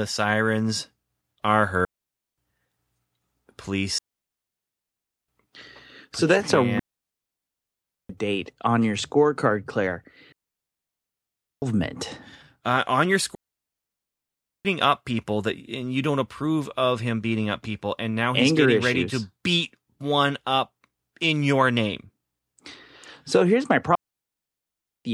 the sirens are heard. Police So that's a really, a date on your scorecard, Claire. involvement uh, on your scorecard, beating up people that and you don't approve of him beating up people, and now he's Anger getting issues. ready to beat one up in your name. So here's my problem. the